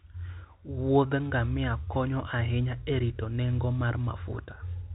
wuodh ngamia konyo ahinya e rito nengo mar mafuta.